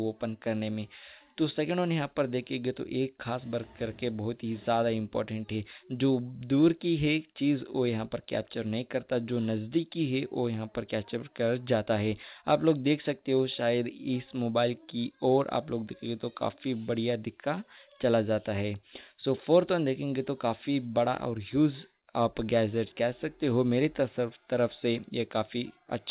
open करने में तो सेकेंड वन यहाँ पर देखेंगे तो एक खास वर्क करके बहुत ही ज़्यादा इम्पॉर्टेंट है जो दूर की है चीज़ वो यहाँ पर कैप्चर नहीं करता जो नज़दीकी है वो यहाँ पर कैप्चर कर जाता है आप लोग देख सकते हो शायद इस मोबाइल की और आप लोग देखेंगे तो काफ़ी बढ़िया दिक्कत चला जाता है सो फोर्थ वन देखेंगे तो काफ़ी बड़ा और ह्यूज आप गैजेट्स कह सकते हो मेरी तरफ तरफ से ये काफ़ी अच्छा